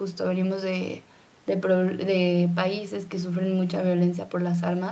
justo venimos de, de, pro- de países que sufren mucha violencia por las armas